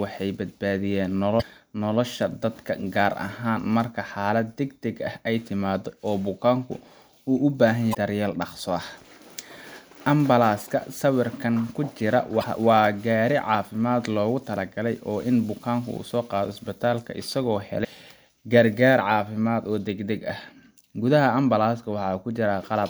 waxay badbaadiyan nolol, nolosha dadka gaar ahan marka xalad degdeg ah ay timaado oo bukanku uu ubahan daryel dhaqsi ah, ambalaska sawirkan kujira waa gaari caafimad logu talagale oo inu bukanku uu uso qaado isbitalka asago helay gargar caafimad oo degdeg ah gudaha ambalaska waxaa kujiraa qalab